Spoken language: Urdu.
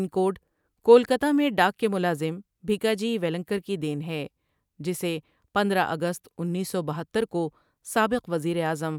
کوڈ کولکاتا میں ڈاک کے ملازم بھیکاجی ویلنکر کی دین ہے جسے پندرہ اگست انیس سو بہتر کو سابق وزیر اعظم